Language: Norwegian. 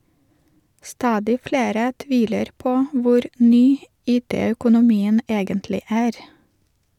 Stadig flere tviler på hvor "ny" IT-økonomien egentlig er.